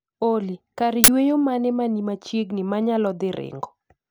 Olly, kar yweyo mane manimachiegni manyalo dhii ringo